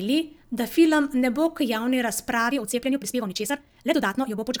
da film ne bo k javni razpravi o cepljenju prispeval ničesar, le dodatno jo bo podžgal.